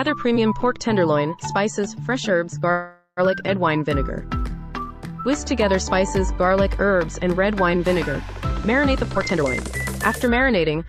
Gather premium pork tenderloin, spices, fresh herbs, garlic, red wine vinegar. Whisk together spices, garlic, herbs, and red wine vinegar. Marinate the pork tenderloin. After marinating,